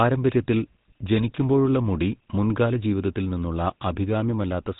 പാരമ്പര്യത്തിൽ, ജനിക്കുമ്പോഴുള്ള മുടി മുൻകാല ജീവിതത്തിൽ നിന്നുള്ള അഭികാമ്യമല്ലാത്ത